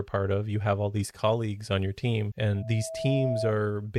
a part of, you have all these colleagues on your team, and these teams are